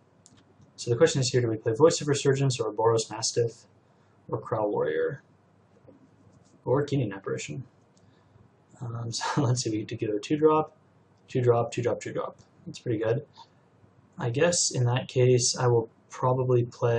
So the question is here, do we play Voice of Resurgence or Boros Mastiff or Kraul Warrior? or keening apparition. Um, so let's see, we get to go 2 drop, 2 drop, 2 drop, 2 drop. That's pretty good. I guess in that case I will probably